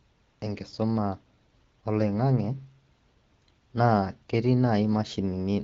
enkisuma oloingangi na ketii nai imashinini